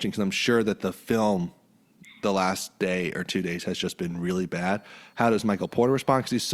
Because I'm sure that the film the last day or two days has just been really bad. How does Michael Porter respond because he's so